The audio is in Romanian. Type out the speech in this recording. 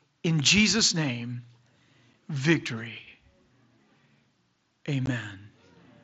in Jesus' name, victory. Amen.